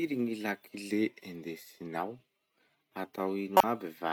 Firy gny lakile indesinao? Hatao ino aby va